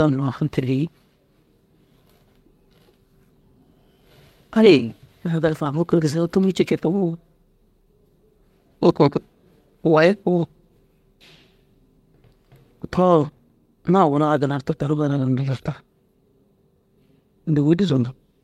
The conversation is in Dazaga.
ai ini famun kôoli gisin tomur cii ciiru wayi dûguli zundu